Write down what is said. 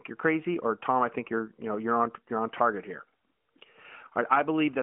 you're crazy, or Tom, I think you're, you know, you're on you're on target here. All right. I believe that